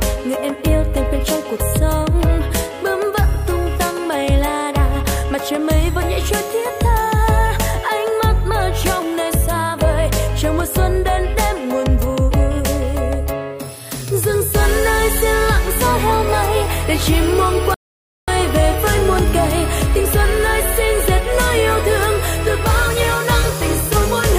rừng xuân ơi xin lặng gió heo mây để chim muông quay về với muôn cây tình xuân ơi xin dệt nỗi yêu thương từ bao nhiêu năm tình xuôi muôn